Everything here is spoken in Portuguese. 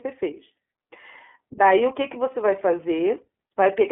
fez. Daí o que que você vai fazer? Vai pegar